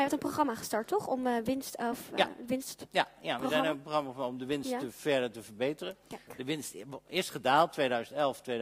met een programma gestart, toch? Om eh, winst of uh, ja. winst. Ja, ja we zijn een programma om de winst te verder te verbeteren. De winst is gedaald, 2011,